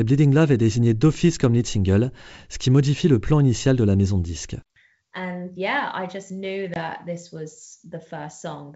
Bleeding Love est désigné d'office comme lead single, ce qui modifie le plan initial de la maison de disques. And yeah, I just knew that this was the first song